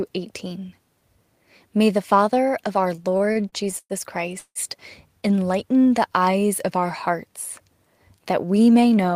18. May the Father of our Lord Jesus Christ enlighten the eyes of our hearts, that we may know